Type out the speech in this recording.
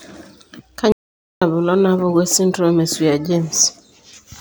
Kainyio irbulabul onaapuku esindirom eSwyer James?